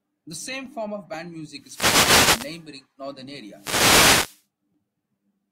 The same form of band music is played in the neighbouring Northern Areas.